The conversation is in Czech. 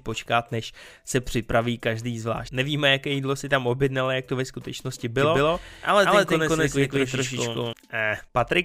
počkat, než se připraví každý zvlášť. Nevíme, jaké jídlo si tam objednal, jak to ve skutečnosti bylo, ale ten konec je takový trošičku... Eh. Patrik